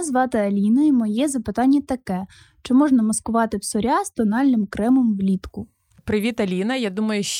звати Аліна, і моє запитання таке: чи можна маскувати псоріаз тональним кремом влітку? Привіт, Аліна. Я думаю, що